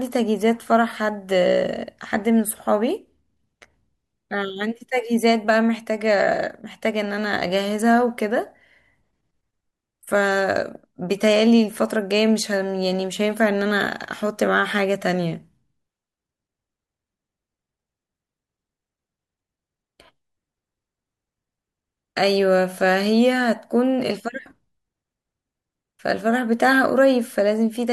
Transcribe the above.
تجهيزات فرح حد آه، حد من صحابي آه، عندي تجهيزات بقى محتاجة محتاجة ان انا اجهزها وكده ف بيتهيألي الفترة الجاية مش هم يعني مش هينفع ان انا احط معاها حاجة تانية ايوه فهي هتكون الفرح فالفرح بتاعها قريب فلازم في